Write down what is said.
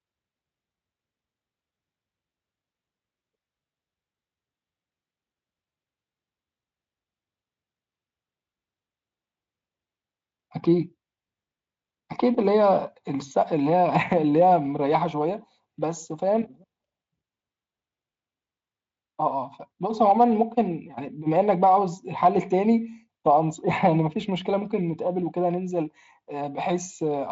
اكيد اكيد اللي هي الس... اللي هي اللي هي مريحه شويه بس فاهم اه اه ف... بص هو عموما ممكن يعني بما انك بقى عاوز الحل التاني فأنص... يعني مفيش مشكله ممكن نتقابل وكده ننزل آه، بحيث آه،